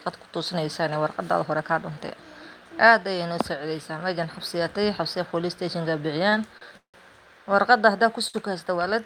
warqad kutusini inta hore kaa dhunte, aad ayana usaacideysa meshan habsa police station aya bixiyan warqada hada kusug haysato wad lategi